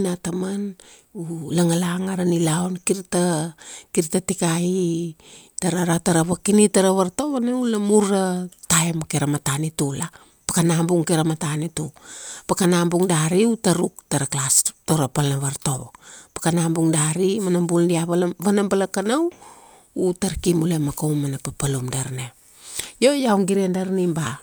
nataman, u, langalanga ra nilaun. Kir tatikai i, dar ara tara va, kini tara vartovo na ula mur ra, taim kaira matanitu la? Pakana bung kai ra matanitu. Pakana bung dari, u tar ruk tara class, tara pal na vartovo. Pakana bung dari a mana bul dia van- vana balakanau, u tar ki mule ma kaum mana papalum dar na. Io iau gire darni ba,